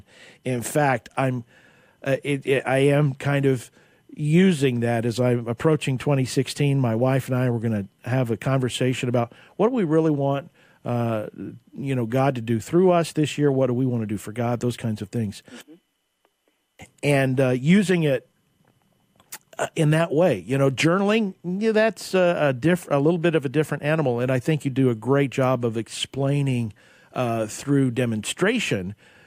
in fact, I'm, uh, it, it, I am kind of using that as I'm approaching 2016. My wife and I were going to have a conversation about what we really want. Uh, you know, God to do through us this year. What do we want to do for God? Those kinds of things. Mm-hmm. And uh, using it uh, in that way. You know, journaling, yeah, that's a, a, diff- a little bit of a different animal. And I think you do a great job of explaining uh, through demonstration